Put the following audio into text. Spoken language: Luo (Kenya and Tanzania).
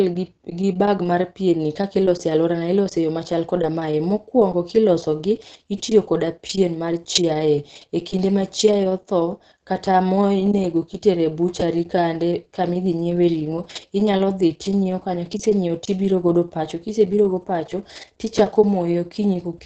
gi ,gi bag[c] mar pien ni kakiloso e aluorana iloso e yo machal koda mae. Mokuongo kilosogi tityo kod pien mar chiaye, ekinde ma chiaye otho kata ma inego kitero e butchery kande kama idhi nyiewe ringo, inyalo dhi tinyiew kanyo kisenyiew tibiro godo pacho, kisebiro godo pacho tichako moye okinyi ka